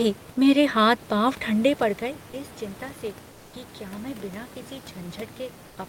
ही मेरे हाथ पाँव ठन्डे पड़ गए इस चिंता से कि क्या मैं बिना किसी झंझट के